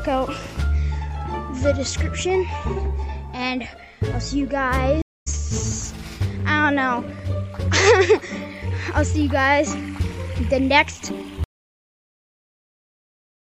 out the description. And I'll see you guys. I don't know. I'll see you guys the next